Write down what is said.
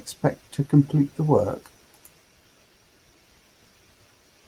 expect to complete the work?